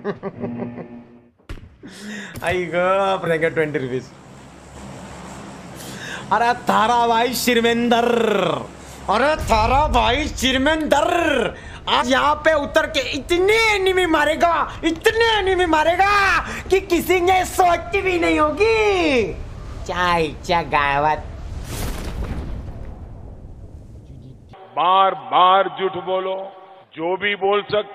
आई गो देंगे twenty rupees अरे थारा भाई श्रीमेंदर अरे थारा भाई दर आज यहाँ पे उतर के इतने एनिमी मारेगा इतने एनिमी मारेगा कि किसी ने सोची भी नहीं होगी चाय चा गायवत बार बार झूठ बोलो जो भी बोल सकते